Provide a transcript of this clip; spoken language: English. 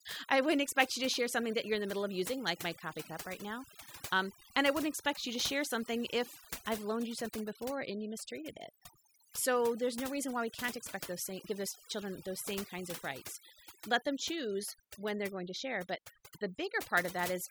I wouldn't expect you to share something that you're in the middle of using, like my coffee cup right now. Um, and I wouldn't expect you to share something if I've loaned you something before and you mistreated it. So there's no reason why we can't expect those same, give those children those same kinds of rights let them choose when they're going to share. But the bigger part of that is